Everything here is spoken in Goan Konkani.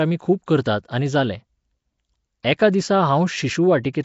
आमी खूब करतात आनी जालें. एका दिसा हांव शिशू वाटिंकेंतल्या